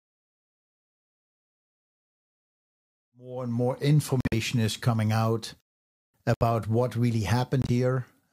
very disturbing. Yes, it is. And I think that more and more information is coming out about what really happened here,